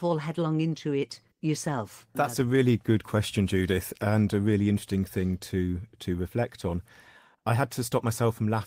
fall headlong into it yourself? That's a really good question, Judith, and a really interesting thing to to reflect on. I had to stop myself from